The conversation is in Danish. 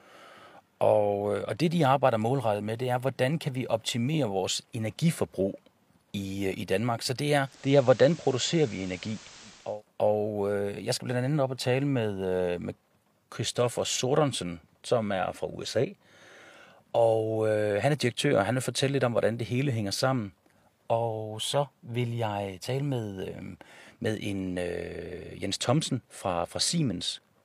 Og, øh, og det, de arbejder målrettet med, det er, hvordan kan vi optimere vores energiforbrug i, øh, i Danmark. Så det er, det er, hvordan producerer vi energi? Og øh, jeg skal blandt andet op og tale med, øh, med Christoffer Sordonsen, som er fra USA. Og øh, han er direktør, og han vil fortælle lidt om, hvordan det hele hænger sammen. Og så vil jeg tale med, øh, med en øh, Jens Thomsen fra, fra Siemens,